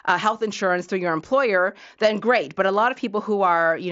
uh, health insurance through your employer, then great. But a lot of people who are, you